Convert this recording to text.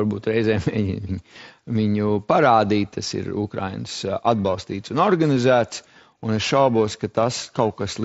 varbūt reizēm mēģina viņu, viņu parādīt, tas ir Ukraiņas atbalstīts un organizēts. Un es šaubos, ka tas kaut kas